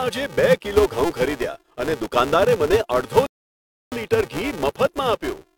આજે બે કિલો ઘઉં ખરીદ્યા અને દુકાનદારે મને અડધો લિટર ઘી મફતમાં આપ્યું.